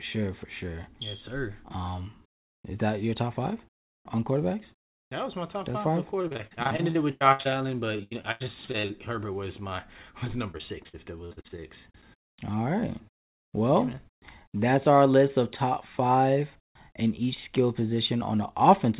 sure, for sure. Yes, sir. Um, is that your top five on quarterbacks? That was my top five, five? quarterbacks. Mm-hmm. I ended it with Josh Allen, but you know, I just said Herbert was my was number six if there was a six. All right. Well, that's our list of top five in each skill position on the offensive